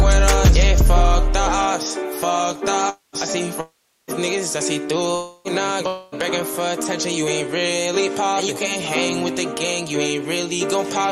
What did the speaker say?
I see niggas, I see through not. Boy, begging for attention, you ain't really poppin'. You can't hang with the gang, you ain't really gon' polish